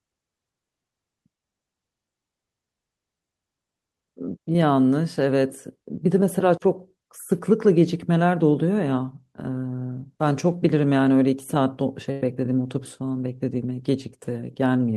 Yanlış, evet. Bir de mesela çok sıklıkla gecikmeler de oluyor ya. Ee, ben çok bilirim yani öyle iki saat do- şey beklediğim otobüs falan beklediğimi gecikti, gelmiyor,